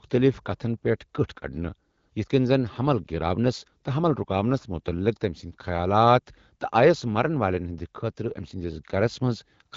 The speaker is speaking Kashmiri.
مُختٔلِف كتھن پیٚٹھ کٕٹھٕ کڑنہٕ، یِتھہٕ كنہِ زن حمل گِراونس تہٕ حمل رُکاونس مُتعلِق تمہِ سٕنٛدِ خیالات، تہٕ آیس مَرن والیٚن ہِنٛدِ خٲطرٕ أمہِ سٕنٛدِس گَھرس منٛز